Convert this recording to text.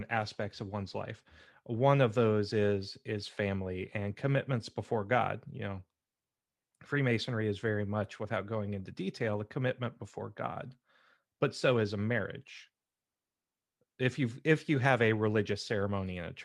aspects of one's life one of those is is family and commitments before god you know Freemasonry is very much, without going into detail, a commitment before God, but so is a marriage. If you if you have a religious ceremony in a